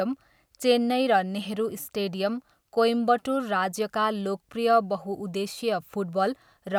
चेन्नई र नेहरू स्टेडियम, कोइम्बटुर राज्यका लोकप्रिय बहुउद्देश्यीय फुटबल